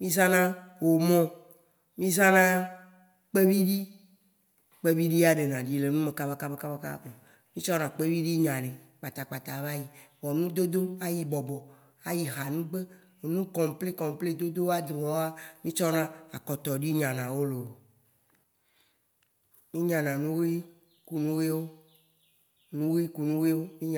mi zãna omo, mi zãna kpeviɖi. Kpeviɖi ya, ɖéna ɖi le numɛ kabakabakaba. Mi tsɔna kpeviɖi nyanè kpata kpata a va yi. Vɔ nudodo ayi bɔbɔ, a yi ha ŋugbe, enu kɔmplé kɔmplé dodo a dro woa, mi tsɔna akɔtɔ ɖi nyana wò loo. Mi nyana nu hí ku nu híwo. Énu hí ku nu híwo, mí